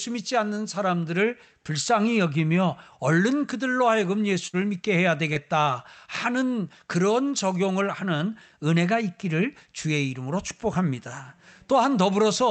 믿지 않는 사람들을 불쌍히 여기며 얼른 그들로 하여금 예수를 믿게 해야 되겠다 하는 그런 적용을 하는 은혜가 있기를 주의 이름으로 축복합니다. 또한 더불어서